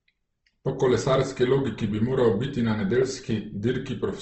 Po kolesarski logiki bi moral biti na nedeljski dirki